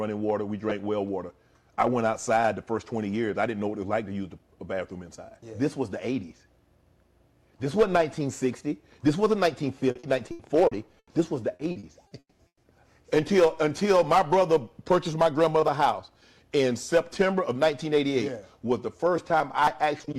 running water. We drank well water. I went outside the first 20 years. I didn't know what it was like to use the bathroom inside. Yeah. This was the 80s. This wasn't 1960. This wasn't 1950, 1940. This was the 80s. until until my brother purchased my grandmother's house in September of 1988 yeah. was the first time I actually